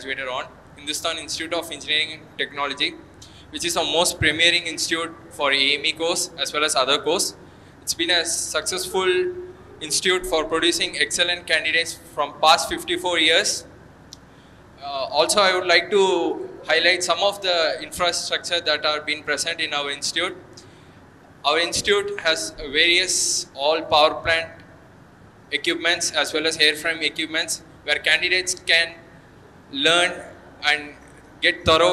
graduated on, Hindustan Institute of Engineering and Technology, which is the most premiering institute for AME course as well as other course. It's been a successful institute for producing excellent candidates from past 54 years uh, also, I would like to highlight some of the infrastructure that are being present in our institute. Our institute has various all power plant equipments as well as airframe equipments where candidates can learn and get thorough